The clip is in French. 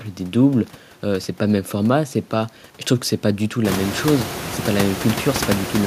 des doubles. Ce euh, c'est pas le même format, c'est pas. Je trouve que c'est pas du tout la même chose, c'est pas la même culture, c'est pas du tout le